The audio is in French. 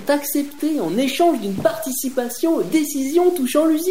accepté en échange d'une participation aux décisions touchant l'usine.